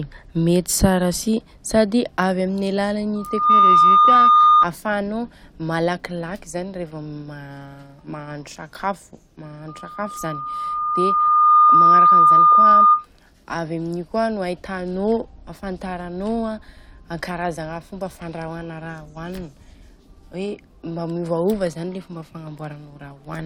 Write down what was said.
mety tsara si sady avy amin'ny alalan'ny teknôlojia kôa an afahanô malakilaky zany revô ma mahandro sakafo, mahandro sakafo zany, dia magnaraka anizany kôa an avy amin'io kôa nô ahitanô. Afantaranô karazagna fomba fandrahôana raha ohanina hoe mba miovaova zany fomba fagnambôrana raha ohanina.